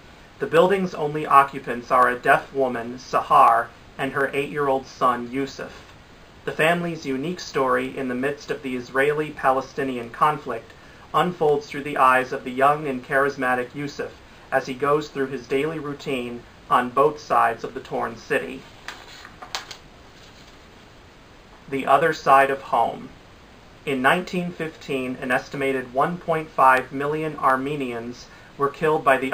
The building's only occupants are a deaf woman, Sahar, and her eight-year-old son, Yusuf. The family's unique story in the midst of the Israeli-Palestinian conflict unfolds through the eyes of the young and charismatic Yusuf as he goes through his daily routine on both sides of the torn city. The Other Side of Home. In 1915, an estimated 1.5 million Armenians were killed by the